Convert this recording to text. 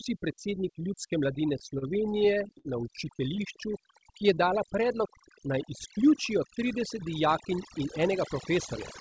si predsednik Ljudske mladine Slovenije na učiteljišču, ki je dala predlog, naj izključijo trideset dijakinj in enega profesorja!